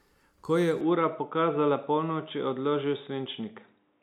Ko je ura pokazala polnoč, je odložil svinčnik.